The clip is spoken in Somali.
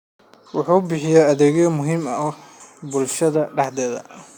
wuxuuna bixiyaa adeegyo muhiim u ah bulshada dhexdeeda.